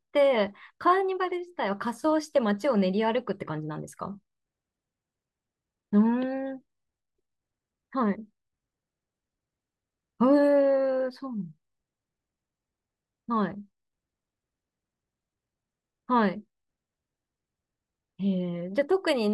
て、カーニバル自体は仮装して街を練り歩くって感じなんですかうーん、はい。ええそうなん。はい、はい。ええじゃあ特に